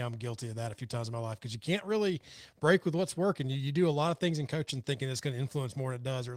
I'm guilty of that a few times in my life because you can't really break with what's working. You, you do a lot of things in coaching thinking it's going to influence more than it does, or